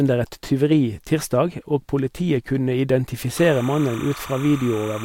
under et tyveri tirsdag og politiet kunne identifisere mannen ut fra videoovervåking.